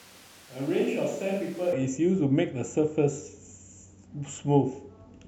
a range of sandpaper is used to make the surface smooth